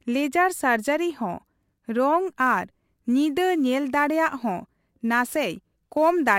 laser ᱥᱟᱨᱡᱟᱨᱤ ᱦᱚᱸ ᱨᱚᱝ ᱟᱨ ᱧᱤᱫᱟᱹ ᱧᱮᱞ ᱫᱟᱲᱮᱭᱟᱜ ᱦᱚᱸ ᱱᱟᱥᱮᱭ ᱠᱚᱢ